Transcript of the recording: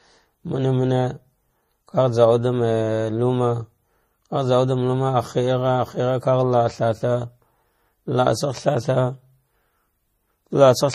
mane mane kagh ba auɗam kaghtsan la atsame